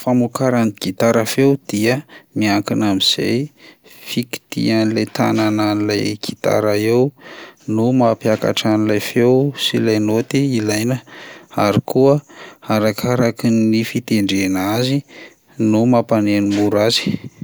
famokaran'ny gitara feo dia miankina amin'izay fikitihan'ilay tanana an'ilay gitara eo no mampiakatra an'ilay feo sy ilay naoty ilaina ary koa arakaraky ny fitendrena azy no mampaneno mora azy.